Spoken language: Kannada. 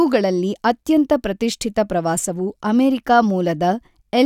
ಇವುಗಳಲ್ಲಿ ಅತ್ಯಂತ ಪ್ರತಿಷ್ಠಿತ ಪ್ರವಾಸವು ಅಮೆರಿಕ ಮೂಲದ